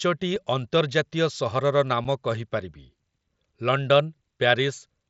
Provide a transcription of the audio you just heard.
ପାଞ୍ଚଟି ଅନ୍ତର୍ଜାତୀୟ ସହରର ନାମ କହିପାରିବି, ଲଣ୍ଡନ୍ ପ୍ୟାରିସ୍